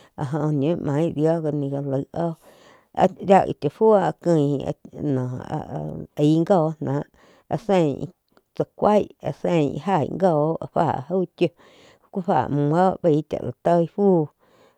áh jó ñiu mái dio já laig óh áh yía gi cha fuo áh kiun áh aíh gó náh áh sein tsá cuái áh sein íh jaig góh fá jau chiu ku fá muh oh baíh la toi fuh